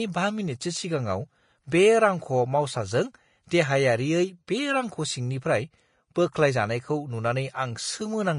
5 मिनिटसो सिगाङाव बे रांख'-मावसाजों देहायारियै बे रांख' सिंनिफ्राय बोख्लायजानायखौ नुनानै आं सोमोनांदोंमोन!